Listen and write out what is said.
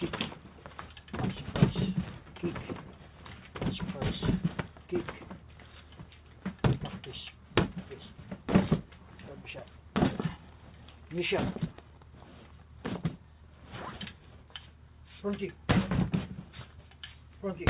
Kick Punch price Kick Punch price Kick Back piece Back piece Jump shot Knee shot Front kick. Front kick.